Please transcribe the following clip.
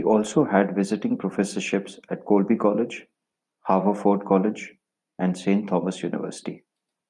also had visiting professorships at Colby College, Haverford College and St. Thomas University.